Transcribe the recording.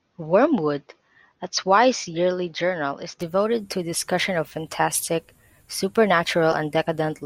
"Wormwood", a twice-yearly journal, is devoted to discussion of fantastic, supernatural and decadent